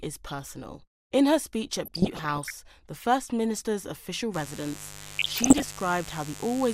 is personal. In her speech at Bute House, the First Minister's official residence, she described how the always